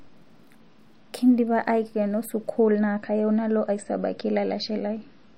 Kindipa aikeno sukul naa kayieu nalo aisabaki lalashe lai